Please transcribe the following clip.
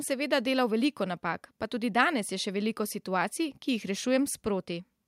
seveda delal veliko napak, pa tudi danes je še veliko situacij, ki jih rešujem sproti.